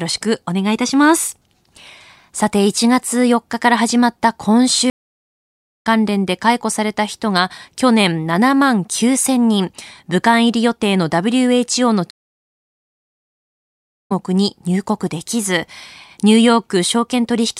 ろしくお願いいたします。さて、1月4日から始まった今週、関連で解雇された人が去年7万9000人、武漢入り予定の WHO の国に入国できず、ニューヨーク証券取